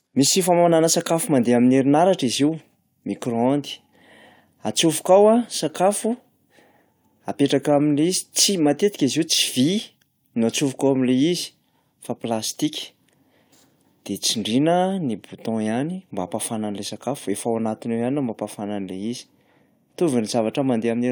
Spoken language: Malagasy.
Misy famamanana sakafo mandeha amin'ny herinaratra izy io, micro-ondes. Atsofoka ao a sakafo, apetraka am'lay izy tsy- matetika izy io tsy vy no atsofoka ao am'lay izy fa plastika de tsindriana ny bouton ihany mba hampafana an'le sakafo, efa ao anatiny ao ihany no mampafana an'ilay izy. Mitovy ny zavatra mandeha amin'ny